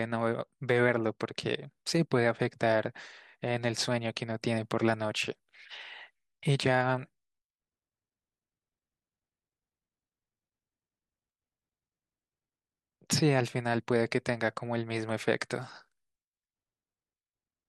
no be- beberlo porque sí puede afectar en el sueño que uno tiene por la noche. Y ya, sí, al final puede que tenga como el mismo efecto.